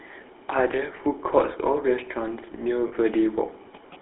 Are There Food Courts Or restaurants near Verde Walk